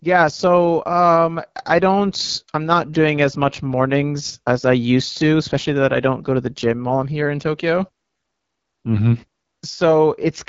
Yeah, so um, I don't I'm not doing as much mornings as I used to, especially that I don't go to the gym while I'm here in Tokyo. Mm-hmm. So it's